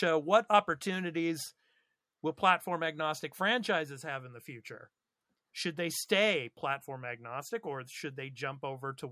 show what opportunities will platform agnostic franchises have in the future should they stay platform agnostic or should they jump over to